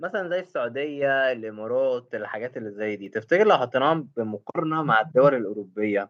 مثلا زي السعوديه الامارات الحاجات اللي زي دي تفتكر لو حطيناهم بمقارنه مع الدول الاوروبيه